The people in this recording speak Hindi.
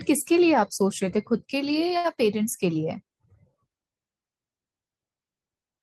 किसके लिए आप सोच रहे थे खुद के लिए या पेरेंट्स के लिए